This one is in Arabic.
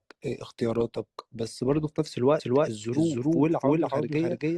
إيه اختياراتك بس برضه في نفس الوقت الظروف والعوامل الخارجية